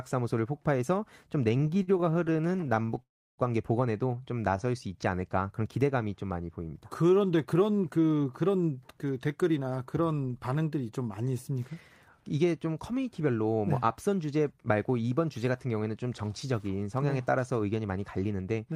연락사무소를 폭파해서 좀 냉기류가 흐르는 남북관계 복원에도 좀 나설 수 있지 않을까 그런 기대감이 좀 많이 보입니다. 그런데 그런 그 그런 그 댓글이나 그런 반응들이 좀 많이 있습니까? 이게 좀 커뮤니티별로 뭐 네. 뭐 앞선 주제 말고 이번 주제 같은 경우에는 좀 정치적인 성향에 네. 따라서 의견이 많이 갈리는데